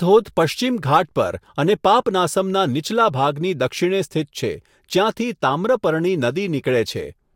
ધોધ પશ્ચિમ ઘાટ પર અને પાપનાસમના નીચલા ભાગની દક્ષિણે સ્થિત છે, જ્યાંથી તામ્રપર્ણી નદી નીકળે છે.